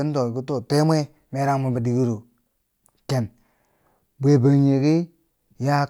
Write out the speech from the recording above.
an toki ki temwe merang mwen bo dikero ken. Bwe Bangjinghe ki yaa